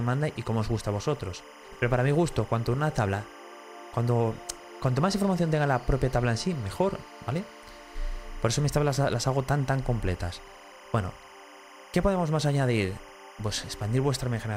manda y cómo os gusta a vosotros. Pero para mi gusto, cuanto una tabla, cuando, cuanto más información tenga la propia tabla en sí, mejor, ¿vale? Por eso mis tablas las hago tan, tan completas. Bueno, ¿qué podemos más añadir? Pues expandir vuestra